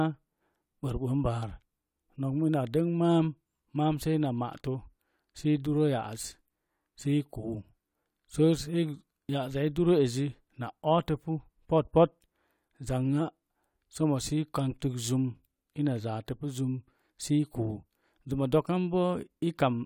ɓərɓən baar ina dəng maam saina ma'atə sai durə yaaz yaazna ootə pu pot pot sommo səi kamtək zum ina zaatəpu zum səi kuu dokanbo i kam